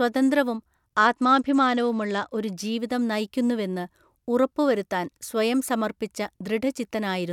സ്വതന്ത്രവും, ആത്മാഭിമാനവുമുള്ള ഒരു ജീവിതം നയിക്കുന്നുവെന്ന് ഉറപ്പ് വരുത്താന്‍ സ്വയം സമര്‍പ്പിച്ച ദൃഢചിത്തനായിരുന്നു